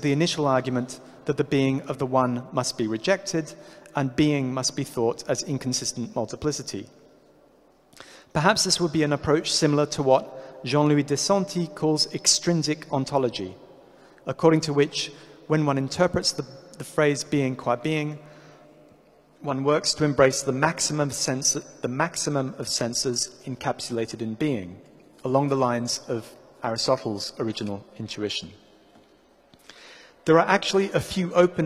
the initial argument that the being of the one must be rejected, and being must be thought as inconsistent multiplicity. Perhaps this would be an approach similar to what Jean-Louis Desanti calls extrinsic ontology, according to which, when one interprets the, the phrase being qua being, one works to embrace the maximum, sense, the maximum of senses encapsulated in being, along the lines of Aristotle's original intuition. There are actually a few openings